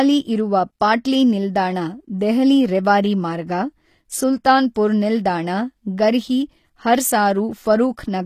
ಇರುವ ಪಾಟ್ಲಿ ನಿಲ್ದಾಣ ದೆಹಲಿ ರೆವಾರಿ ಮಾರ್ಗ, ಸುಲ್ತಾನ್ ಪುರ್ ನಿಲ್ದಾಣ ಗರ್ಹಿ ಹರ್ಸಾರು ಫರೂಖ್